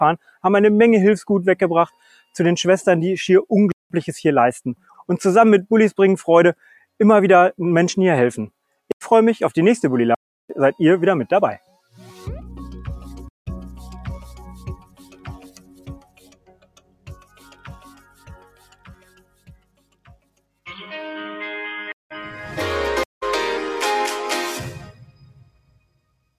gefahren, haben eine Menge Hilfsgut weggebracht zu den Schwestern, die schier Unglaubliches hier leisten. Und zusammen mit Bullies bringen Freude immer wieder Menschen hier helfen. freue mich auf die nächste Bully Love Seid ihr wieder mit dabei.